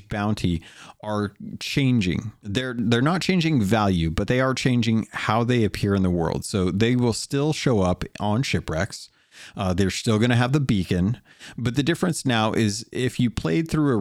bounty are changing. They're they're not changing value, but they are changing how they appear in the world. So they will still show up on shipwrecks. Uh, they're still going to have the beacon, but the difference now is if you played through